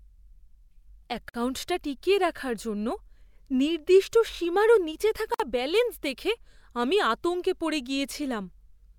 অ্যাকাউন্টটা টিকিয়ে রাখার জন্য নির্দিষ্ট সীমারও নীচে থাকা ব্যালেন্স দেখে আমি আতঙ্কে পড়ে গিয়েছিলাম।